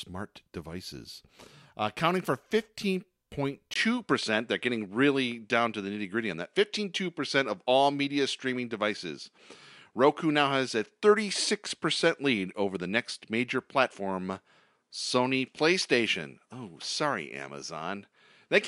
smart devices, uh, accounting for 15 15.2%. They're getting really down to the nitty gritty on that. 15.2% of all media streaming devices. Roku now has a 36% lead over the next major platform, Sony PlayStation. Oh, sorry, Amazon. They